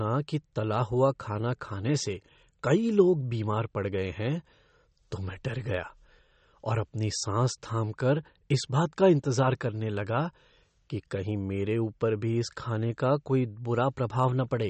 कि तला हुआ खाना खाने से कई लोग बीमार पड़ गए हैं तो मैं डर गया और अपनी साँस थाम कर इस बात का इंतजार करने लगा कि कहीं मेरे ऊपर भी इस खाने का कोई बुरा प्रभाव न पड़े।